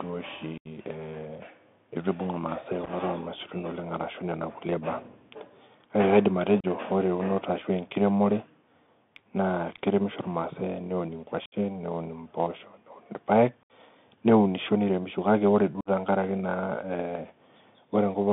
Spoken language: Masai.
duo oshi eh eitu ibung irmaasae eunoto ormaisurin arashu nena kulie baa kake kaidim atejo ore eunoto ashu enkiremore naa keremisho irmaasae eneun inkuashen neun impoosho neun irpayek neunisho niremisho kake ore duo tenkarake naa eh ore enkop